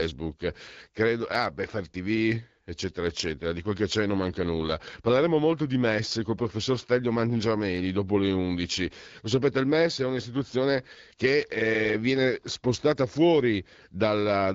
Facebook. Credo, ah, beh, TV, eccetera, eccetera. Di quel che c'è non manca nulla. Parleremo molto di MES col professor Stelio Mangiameli dopo le 11. Lo sapete, il MES è un'istituzione che eh, viene spostata fuori dalla,